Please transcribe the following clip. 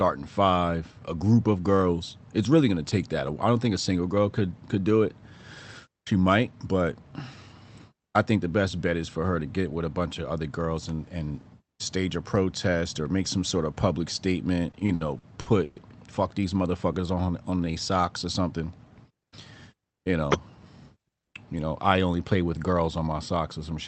starting five, a group of girls. It's really going to take that. I don't think a single girl could could do it. She might, but I think the best bet is for her to get with a bunch of other girls and and stage a protest or make some sort of public statement. You know, put fuck these motherfuckers on on their socks or something. You know, you know, I only play with girls on my socks or some shit